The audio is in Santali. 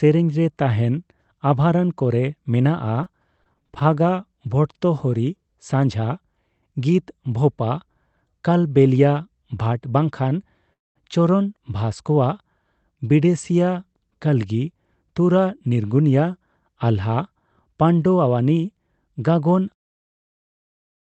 ᱨᱮᱨᱮᱧ ᱨᱮ ᱛᱟᱦᱮᱱ ᱟᱵᱷᱟᱨᱚᱱ ᱠᱚ ᱨᱮ ᱢᱮᱱᱟᱜ ᱟ ᱯᱷᱟᱜᱟ, ᱵᱷᱚᱴᱛᱚᱦᱚᱨᱤ, ᱥᱟᱱᱡᱷᱟ ᱜᱤᱛ, ᱵᱷᱳᱯᱟ, ᱠᱟᱞᱵᱮᱞᱤᱭᱟ, ᱵᱷᱟᱴ ᱵᱟᱝᱠᱷᱟᱱ ᱪᱚᱨᱚᱱ, ᱵᱷᱟᱥ ᱠᱚᱣᱟᱜ, ᱵᱤᱰᱮᱥᱤᱭᱟᱹ ᱠᱟᱞᱜᱤ ᱛᱩᱨᱟ, ᱱᱤᱨᱜᱩᱱᱤᱭᱟ, ᱟᱞᱦᱟ, ᱯᱟᱱᱰᱚᱚᱣᱟᱱᱤ ᱜᱟᱭᱚᱱ ᱟᱨ ᱜᱟᱨᱵᱟ